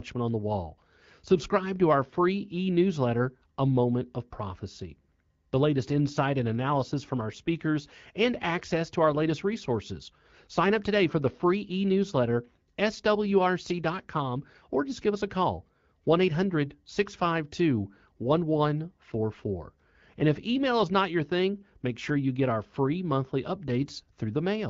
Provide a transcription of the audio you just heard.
Watchman on the Wall. Subscribe to our free e newsletter, A Moment of Prophecy. The latest insight and analysis from our speakers, and access to our latest resources. Sign up today for the free e newsletter, swrc.com, or just give us a call, 1 800 652 1144. And if email is not your thing, make sure you get our free monthly updates through the mail.